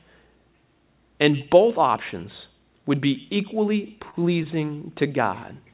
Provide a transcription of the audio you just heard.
and both options would be equally pleasing to God